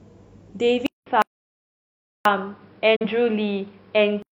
David Tham Andrew Lee and Kee